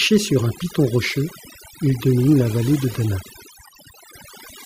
sur un piton rocheux, il domine la vallée de Dana.